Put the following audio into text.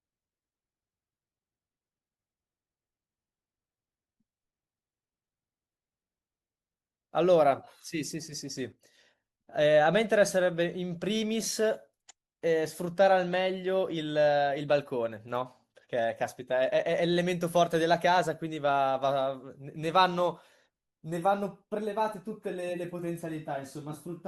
Allora, sì, sì, sì, sì, sì. Eh, a me interesserebbe in primis eh, sfruttare al meglio il, il balcone, no? Perché, caspita, è, è- è l'elemento forte della casa, quindi va- va- ne vanno, ne vanno prelevate tutte le, le potenzialità, insomma, sfruttate